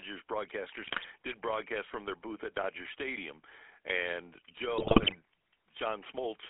Dodgers broadcasters did broadcast from their booth at Dodger Stadium, and Joe and John Smoltz